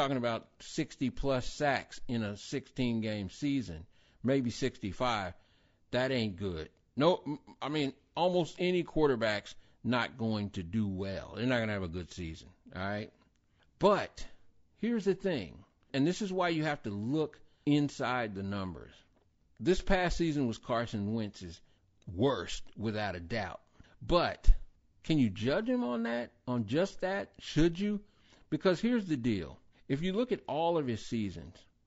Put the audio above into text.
talking about 60 plus sacks in a 16 game season, maybe 65. That ain't good. No, I mean, almost any quarterback's not going to do well. They're not going to have a good season. All right. But here's the thing, and this is why you have to look inside the numbers. This past season was Carson Wentz's worst, without a doubt. But can you judge him on that? On just that? Should you? Because here's the deal. If you look at all of his seasons,